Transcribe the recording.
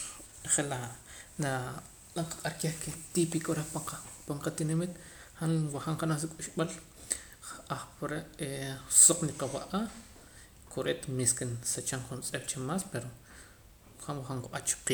je laa la nqaq'ar keh ke típico pan qa qatinimiit han wajaam janaj sa k'uxb'al ahpare' soq niqawa'a kore'eet meska nsacham juntz'ep cha mas pero han wajaam wach chiqiij